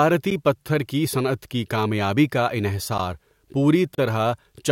تجارتی پتھر کی صنعت کی کامیابی کا انحصار پوری طرح